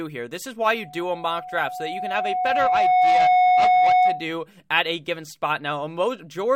here. This is why you do a mock draft so that you can have a better idea of what to do at a given spot. Now, a majority